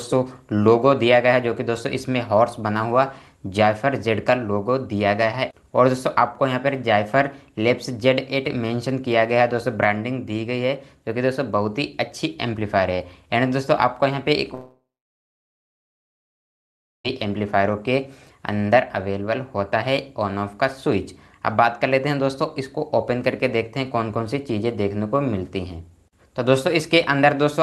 दोस्तों लोगो दिया गया है जो कि दोस्तों इसमें हॉर्स बना हुआ जायफर जेड का लोगो दिया गया है और दोस्तों आपको यहाँ पर जायफर लेप्स जेड एट मेंशन किया गया है दोस्तों ब्रांडिंग दी गई है जो कि दोस्तों बहुत ही अच्छी एम्पलीफायर है एंड दोस्तों आपको यहाँ पे एक सभी एम्पलीफायरों के अंदर अवेलेबल होता है ऑन ऑफ का स्विच अब बात कर लेते हैं दोस्तों इसको ओपन करके देखते हैं कौन कौन सी चीज़ें देखने को मिलती हैं तो दोस्तों इसके अंदर दोस्तों